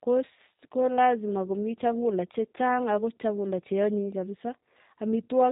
kos kolazima komii chakula chechanga ako chakula che anyiny kapisa, amitwogik